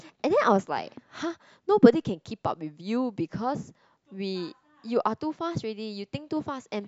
and then I was like !huh! nobody can keep up with you because we you are too fast already you think too fast and